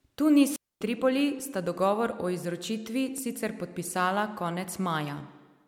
Tunis Tripoli sta dogovor o izročitvi sicer podpisala konec maja.